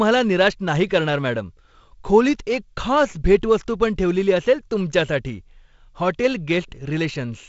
तुम्हाला निराश नाही करणार, मॅडम. खोलीत एक खास भेटवस्तू पण ठेवलेली असेल तुमच्यासाठी. Hotel guest relations